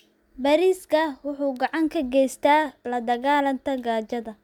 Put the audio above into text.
Bariiska wuxuu gacan ka geystaa la dagaallanka gaajada.